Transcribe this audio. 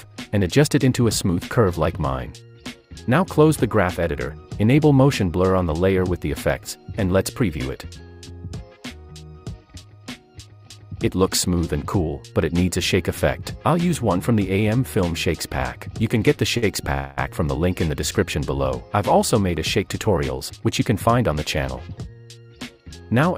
and adjust it into a smooth curve like mine. Now close the graph editor, enable motion blur on the layer with the effects, and let's preview it. It looks smooth and cool, but it needs a shake effect. I'll use one from the AM Film Shakes Pack. You can get the Shakes Pack from the link in the description below. I've also made a shake tutorials, which you can find on the channel. Now